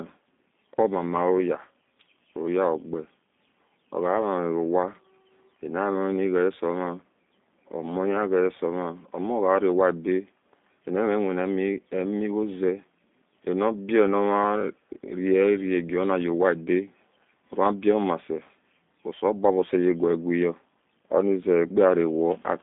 omamaoyiea oyia oga ogave nirowa ani hunnie geasee vin omova guasevin omogariowa ebe animwina emi goze aniba nomuregi ha nirearowa ebe omabie humase osele bua oseyegagiya onize agaiyewa atwa